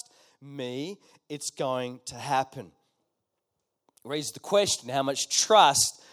me, it's going to happen. Raise the question how much trust